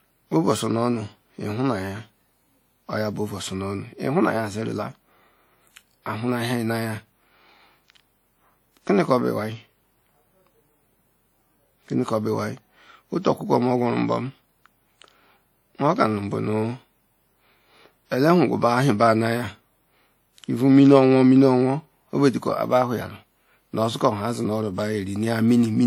ovu osornu ihuneya ya bu ovu osornu ihunega awhuru ehie nu aya kini kobu iwai ofu okwukwo mogwurubom nhorkanam bunu elehugwu ehie banu aya nye ovu mini owa owi nu ozikam nha zi nu ora beme ri karu kiea mim